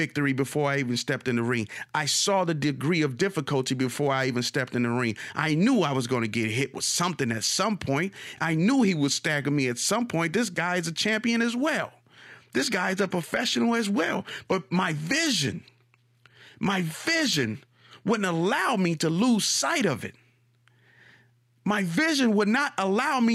victory before I even stepped in the ring. I saw the degree of difficulty before I even stepped in the ring. I knew I was going to get hit with something at some point. I knew he would stagger me at some point. This guy is a champion as well. This guy is a professional as well. But my vision, my vision wouldn't allow me to lose sight of it. My vision would not allow me